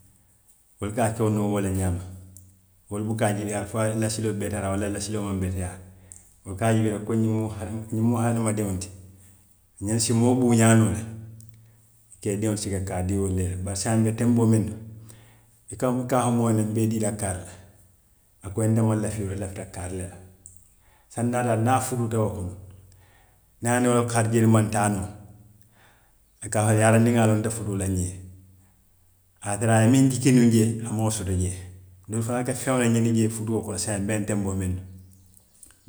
wolu ka a kee noo wo le ñaama, wolu buka a ñiniŋ fo a la lasiloo beteyaata walla lasiloo maŋ beteyaa,. wolu ka a juubee le ko ñiŋ mu hadamadiŋo le ti, ñiŋ si moo buuñaa noo le, i ka i diŋo sika i ka dii wolu le la, bari saayiŋ n be tenboo miŋ to, i ka i ka a fo moo ye le n be i dii la kaari la, a ko i ye nte maŋ lafi ñiŋ na, n lafita kaari le la, saayiŋ niŋ a taata niŋ a futuuta wo to, niŋ aniŋ wo la harajeelu maŋ taa noo, a ka a fo niŋ n ŋa a loŋ n te futuu la ñiŋ ye, a ye a tara a miŋ jiki nuŋ jee, a maŋ wo soto jee, doolu fanaŋ ka feŋo le ñiniŋ jee futuo kono saayiŋ n be ñiŋ tenboo miŋ to,